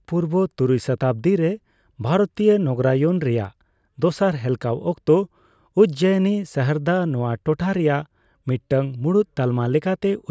ᱠᱷᱨᱤᱥᱴᱚᱯᱩᱨᱵᱚ ᱛᱩᱨᱩᱭ ᱥᱚᱛᱟᱵᱫᱤ ᱨᱮ ᱵᱷᱟᱨᱚᱛᱤᱭᱟᱹ ᱱᱚᱜᱚᱨᱟᱭᱚᱱ ᱨᱮᱭᱟᱜ ᱫᱚᱥᱟᱨ ᱦᱮᱞᱠᱟᱣ ᱚᱠᱛᱚ, ᱩᱡᱽᱡᱚᱭᱤᱱᱤ ᱥᱟᱦᱟᱨᱫᱚ ᱱᱚᱣᱟ ᱴᱚᱴᱷᱟ ᱨᱮᱭᱟᱜ ᱢᱤᱫᱴᱟᱝ ᱢᱩᱲᱩᱫ ᱛᱟᱞᱢᱟ ᱞᱮᱠᱟᱛᱮ